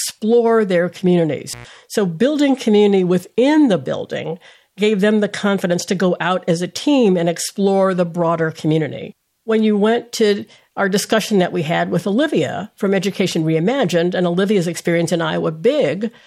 explore their communities. So, building community within the building gave them the confidence to go out as a team and explore the broader community. When you went to our discussion that we had with Olivia from Education Reimagined and Olivia's experience in Iowa Big,